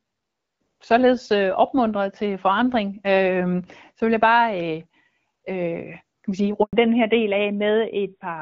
således øh, opmuntret til forandring, øh, så vil jeg bare øh, øh, kan man sige, runde den her del af med et par